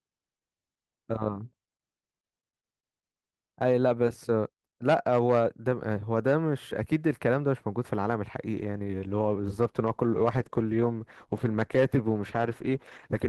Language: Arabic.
اه اي لا بس لا هو ده هو ده مش اكيد الكلام ده مش موجود في العالم الحقيقي يعني اللي هو بالظبط ان هو كل واحد كل يوم وفي المكاتب ومش عارف ايه لكن